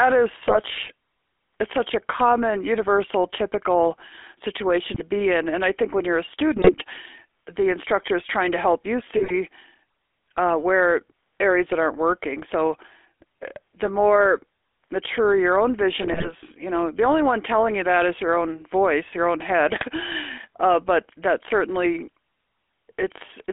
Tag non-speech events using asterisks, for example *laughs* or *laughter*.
is such it's such a common, universal, typical situation to be in. And I think when you're a student, the instructor is trying to help you see uh, where areas that aren't working. So uh, the more mature your own vision is, you know, the only one telling you that is your own voice, your own head. *laughs* uh, but that certainly, it's